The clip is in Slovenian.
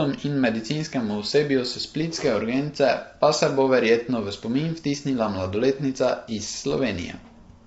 in medicinskemu osebju s splitske urgence pa se bo verjetno v spomin vtisnila mladoletnica iz Slovenije.